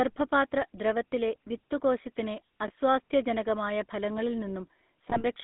ഗർഭപാത്ര ദ്രവത്തിലെ വിത്തു കോശത്തിനെ അസ്വാസ്ഥ്യജനകമായ ഫലങ്ങളിൽ നിന്നും സംരക്ഷിക്കുന്നു